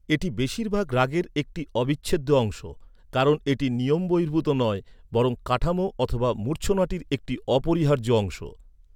এটি বেশিরভাগ রাগের একটি অবিচ্ছেদ্য অংশ। কারণ এটি নিয়মবহির্ভূত নয়, বরং কাঠামো অথবা মূর্ছনাটির একটি অপরিহার্য অংশ।